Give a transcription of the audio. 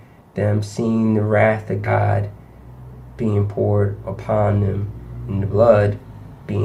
them, seeing the wrath of God being poured upon them and the blood